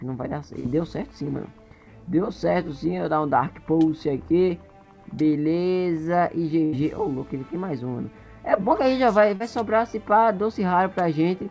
que não vai dar certo. E deu certo sim, mano. Deu certo sim, eu vou dar um Dark Pulse aqui. Beleza. E GG. Ô, oh, louco, ele tem mais um, mano. É bom que a gente já vai, vai sobrar se pá, doce raro pra gente.